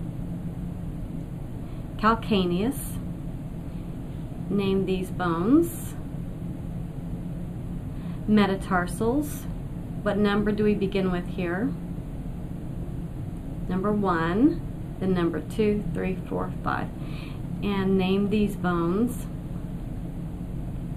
Calcaneus. Name these bones. Metatarsals. What number do we begin with here? Number one, then number two, three, four, five. And name these bones